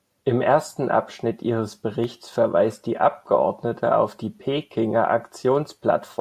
Im ersten Abschnitt ihres Berichts verweist die Abgeordnete auf die Pekinger Aktionsplattform.